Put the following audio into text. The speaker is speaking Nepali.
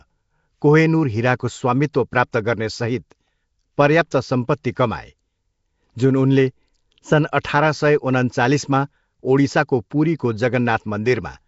कोह ए नुर हिराको स्वामित्व प्राप्त गर्ने सहित पर्याप्त सम्पत्ति कमाए, जुन उनले सन् अठार सय उनन्चालिसमा ओडिसाको पुरीको जगन्नाथ मन्दिरमा